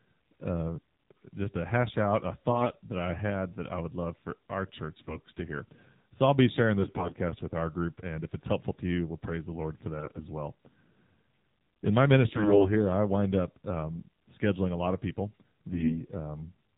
uh, just a hash out, a thought that I had that I would love for our church folks to hear. So I'll be sharing this podcast with our group, and if it's helpful to you, we'll praise the Lord for that as well. In my ministry role here, I wind up um, scheduling a lot of people. The um,